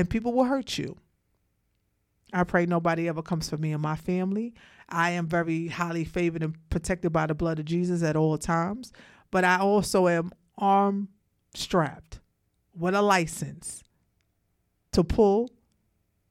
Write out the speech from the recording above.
and people will hurt you. I pray nobody ever comes for me and my family. I am very highly favored and protected by the blood of Jesus at all times, but I also am arm strapped with a license to pull